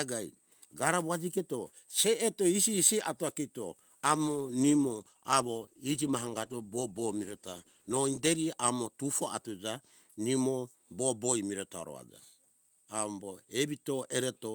aragae garawo ajiketo siriketo ififi ato amo nimo awo iji ma angato bobo mireta no inderi amo tufo atuja niumo bobo imiretora aja ambo evito ereto